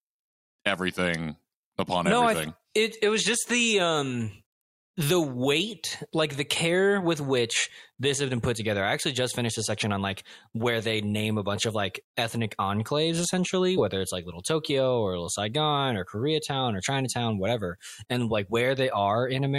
everything upon no, everything? I, it it was just the um the weight, like the care with which this has been put together. I actually just finished a section on like where they name a bunch of like ethnic enclaves, essentially, whether it's like Little Tokyo or Little Saigon or Koreatown or Chinatown, whatever, and like where they are in